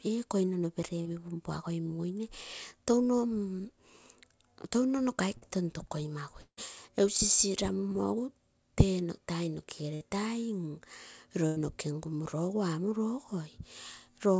nomoku ininigoipumoi touno nokaike tontokoimagui mmo egu tee taim nokegee taii loi noke ngumuro egu amuro ogoi lo